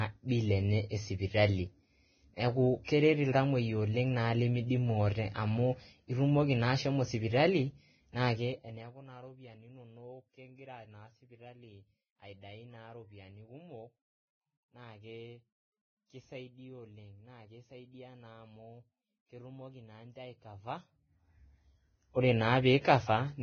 bill enye e sipitali. neku keret iltamoyiak oleng lemidimu ate amu itumoki naa ashomo sipitali na ke teneaku naa iropiyiani inonok kegira naa sipitali aidai naa iropiyiani kumok na ke kisaidia oleng ke kisaidia naa amu ketumoki naa nche ae cover ore naa pi cover